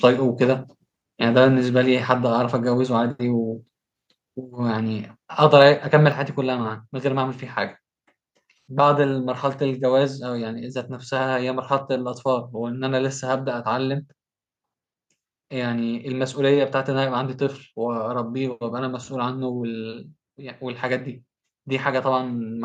طايقه وكده يعني ده بالنسبه لي حد اعرف اتجوزه عادي و- ويعني اقدر اكمل حياتي كلها معاه من غير ما اعمل فيه حاجه بعد مرحله الجواز او يعني ذات نفسها هي مرحله الاطفال وان انا لسه هبدا اتعلم يعني المسؤوليه بتاعت ان انا يبقى عندي طفل واربيه وابقى انا مسؤول عنه وال... يعني والحاجات دي دي حاجه طبعا ما